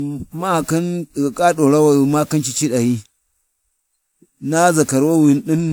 makhin ghi ƙiƙƙu dorawa yu, ma khin cici ɗahi, na ʒakarwi wani ɗin